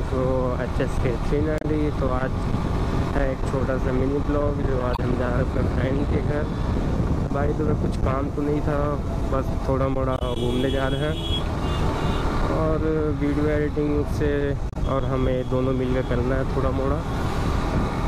फ्रो H S K three ninety तो आज है एक छोटा सा मिनी ब्लॉग जो आज हम जा रहे हैं अपने फ्रेंड के घर भाई तो कुछ काम तो नहीं था बस थोड़ा मोड़ा घूमने जा रहे हैं और वीडियो एडिटिंग से और हमें दोनों मिलकर करना है थोड़ा मोड़ा